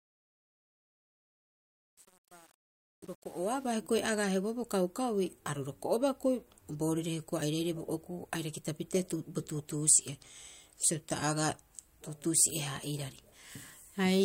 Haia oiraarei ii'oo. bisio uka roko'oabaa hioko'i agaa heuaaboo kauhauii, aru roko'obaa hioko'i, boorire hioko'i airaire bo okuu aira kita pitee tu bo tuutuusi'e. Bisio pita agaa, tuutuusi'e- haa'irari.